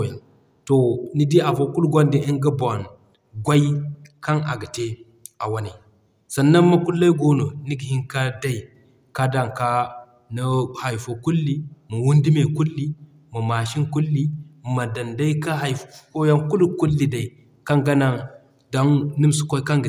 nooya. To nidi afo kulu gonda nga boŋ gway kaŋ aga te a wane. Sannan Makullay goono niga hin ka day ka dan k'a ni hay fo kulli, ma windi me kulli, ma machine kulli, ma dan day ka hay fo yaŋ kulu kulli kaŋ ga naŋ dan nima si kwaay kaŋ